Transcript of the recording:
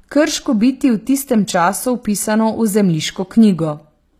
Krško biti v tistem času vpisano v zemljiško knjigo.